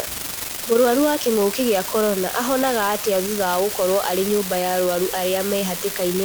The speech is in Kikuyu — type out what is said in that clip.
Mũrũaru wa kĩng'ũki gĩa Korona ahonaga atĩa thutha wa gũkorwo arĩ nyũmba ya arũaru arĩa marĩ hatĩkainĩ